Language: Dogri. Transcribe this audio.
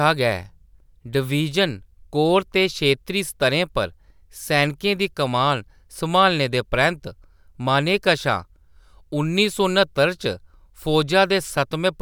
गै डिवीजन, कोर ते क्षेत्री स्तरें पर सैनकें दी कमान सम्हालने दे परैंत्त, मानेकशा उन्नी सौ न्हत्तर च फौजा दे सतमें